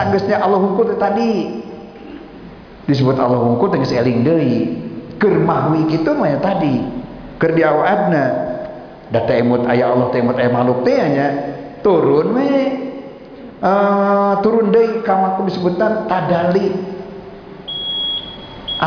sanggesnya Allah hukum tadi disebut Allah hukum tengis eling deui keur gitu kitu ya tadi keur diawaadna da teh emut Allah temut emut aya makhluk teh turun me uh, eh, turun dari ka makom tadali